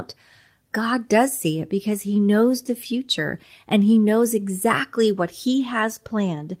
God does see it because He knows the future and He knows exactly what He has planned